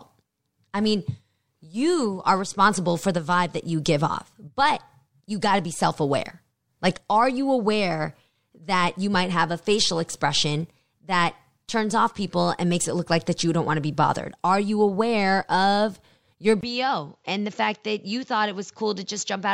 I mean, you are responsible for the vibe that you give off, but you got to be self aware. Like, are you aware that you might have a facial expression that turns off people and makes it look like that you don't want to be bothered? Are you aware of your BO and the fact that you thought it was cool to just jump out